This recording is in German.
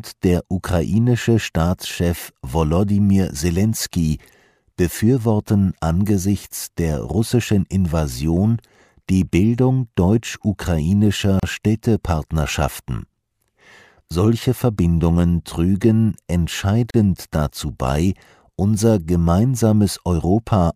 und der ukrainische Staatschef Volodymyr Zelensky befürworten angesichts der russischen Invasion die Bildung deutsch-ukrainischer Städtepartnerschaften. Solche Verbindungen trügen entscheidend dazu bei, unser gemeinsames Europa